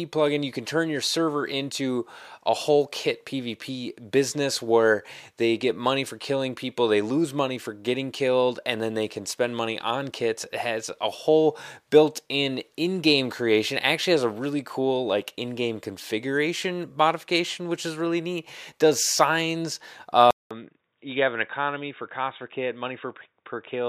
plugin. You can turn your server into a whole kit PvP business where they get money for killing people, they lose money for getting killed, and then they can spend money on kits. It has a whole built-in in-game creation. It actually has a really cool like in-game configuration modification, which is really neat. It does signs. Um, you have an economy for cost for kit, money for per kill,